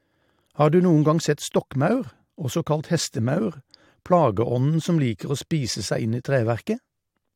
Har du noen gang sett stokkmaur , også kalt hestemaur, plageånden som liker å spise seg inn i treverket?